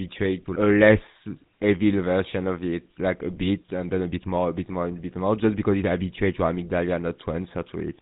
habituate to a less evil version of it, like a bit, and then a bit more, a bit more, and a bit more, just because it habituates your amygdala not to answer to it.